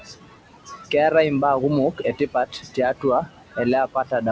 keetae mbaa kumok etipat tiatua ele apa tadamu